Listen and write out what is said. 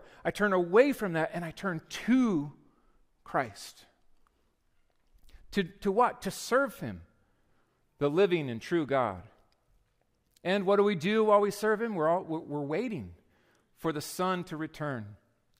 I turn away from that and I turn to Christ. To, to what? To serve Him the living and true God. And what do we do while we serve Him? We're, all, we're waiting for the Son to return.